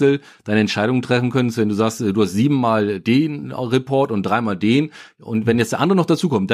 deine Entscheidung treffen können, wenn du sagst, du hast siebenmal den Report und dreimal den und wenn jetzt der andere noch dazukommt,